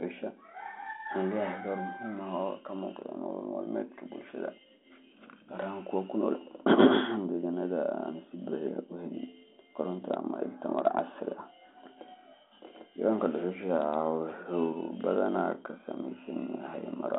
dhuxusha, wuxuuna leeyahay door muhiim ah oo ka muuqda nolol maalmeedka bulshada, gaar ahaan kuwa ku nool deegaanada aan si buuxda u helin koronto ama il tamar casri ah. Jawanka dhuxusha ah wuxuu badanaa ka samaysan yahay maro